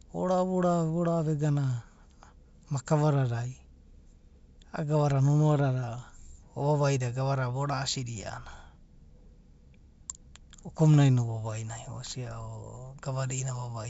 vora vora vora vegena makava nanai a’a gava da nonoa dada ova vaida gava dada vorasida a’anana uko munai no vo vainai vosia o’o gavana i’inana ava